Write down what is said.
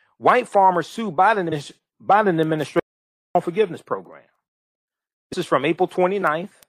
white farmers sue Biden, administ- Biden administration forgiveness program. This is from April 29th,